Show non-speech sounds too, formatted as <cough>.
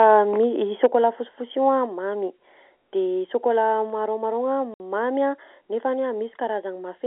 <hesitation> mi- i sôkôla fosifosy io a mamy, de sôkôla marron marron-gna mamy a nefany a misy karazagny mafetra